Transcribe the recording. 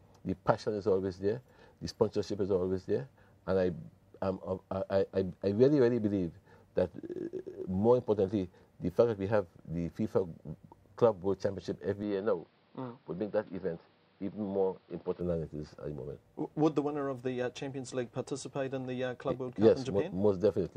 The passion is always there. The sponsorship is always there. And I, I'm, uh, I, I, I really, really believe that uh, more importantly, the fact that we have the FIFA Club World Championship every year now mm. would make that event even more important than it is at the moment. would the winner of the uh, Champions League participate in the uh, Club World Cup yes, in Japan? Yes, mo most definitely.